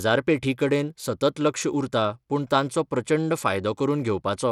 बाजारपेठी कडेन सतत लक्ष उरता पूण तांचो प्रचंड फायदो करून घेवपाचो